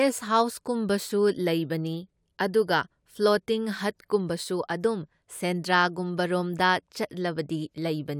gas ꯍꯥꯎ꯭ꯁꯀꯨꯝꯕꯁꯨ ꯂꯩꯕꯅꯤ, ꯑꯗꯨꯒ ꯐ꯭ꯂꯣꯇꯤꯡ ꯍꯠꯀꯨꯝꯕꯁꯨ ꯑꯗꯨꯝ ꯁꯦꯟꯗ꯭ꯔꯥꯒꯨꯝꯕꯔꯣꯝꯗ ꯆꯠꯂꯕꯗꯤ ꯂꯩꯕꯅꯤ,